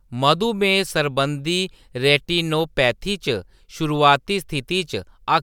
मधुमेह सरबंधी रेटिनोपैथी च शुरुआती स्थिति च